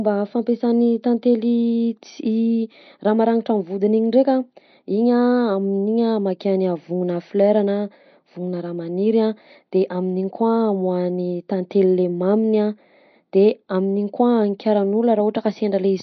fampiasan'ny tantely ts- i raha maragnitra amy vodiny igny ndraika: igny a- amin'igny a amakiany avogninà folera na vogninà raha maniry a, de amin'igny koa amoahan'ny tantely le maminy a, de amin'igny koa anikarany olona raha ohatra ka sendra le izy